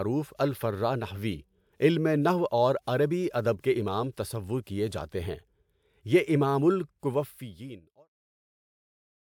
المعروف الفرّاء نحوی، علمِ نَحو اور عربی ادب کے امام تصور کیے جاتے ہیں۔ یہ امام الکوفیّین اور امیر المؤمنین فی